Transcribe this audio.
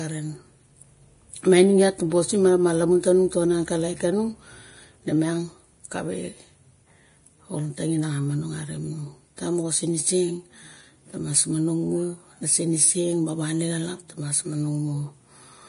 karen. Miang inuang iat nubosim amalamun tanung, ta onanka laik kanung. Nemiang kawe a rong taxin naxa mangom mu.